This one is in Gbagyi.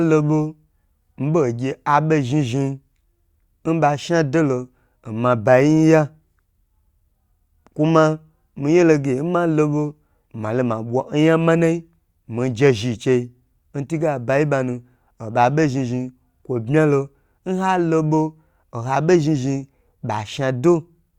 lo ɓo mii ɓo gye aɓo zhni zhni, nɓa shna do lo n ma bayi nya. Kuma mii yeloge n ma lo ɓo ma loma ɓwa onya manai, majezhi nchei n twu gena abayi n ɓanu oɓa ɓo zhni zhni kwo bmyalo. N ha loɓo oha ɓo zhnizhni ɓa zhnado,